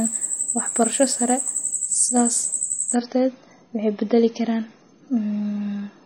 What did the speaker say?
wax barasho sare waxeey